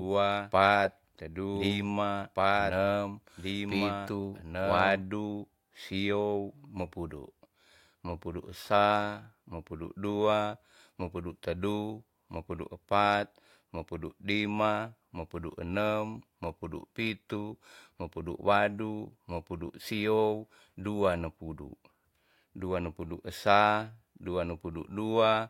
dua, tedu, epat, lima, enem, pitu, wadu, siuw, mopudu. mopudu esa, mopudu dua, mopudu tedu, mopudu epat, mopudu lima, mopudu enem, mopudu pitu, mopudu wadu, mopudu siuw, dua nepudu. dua nepudu esa, dua nepudu dua,